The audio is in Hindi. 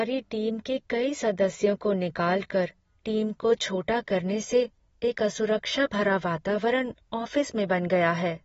टीम के कई सदस्यों को निकालकर टीम को छोटा करने से एक असुरक्षा भरा वातावरण ऑफिस में बन गया है।